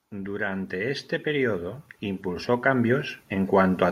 Durante este período, impulsó cambios en cuanto a